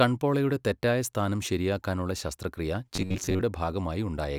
കൺപോളയുടെ തെറ്റായ സ്ഥാനം ശരിയാക്കാനുള്ള ശസ്ത്രക്രിയ ചികിൽസയുടെ ഭാഗമായി ഉണ്ടായേക്കാം.